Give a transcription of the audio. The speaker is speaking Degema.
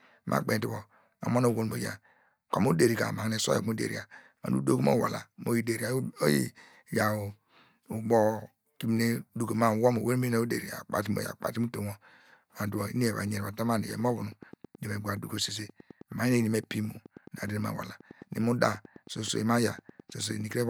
me kpe tuo omo nu owul muya kam odori ka amagnese oyi okunu mo deria mam ude oho nu mo wol la mo yi dera oyi yaw ubo kime duko mam mu wor oyor owey mi omenen nu oyi oderi oya kpasi mu utom wor oyor owey nu omenen nu oyi oderi oya kpasi mu utom wor, ma dor eni yor ka eva yen ata mu adu iyor imovu nu mi duko mam mu mi kire ya duko sise, maimi eyin eme pin- imo nu ma wola nu eyin eme pin- imo nu ma wola dor soso imo da nu imo aya, soso eni kre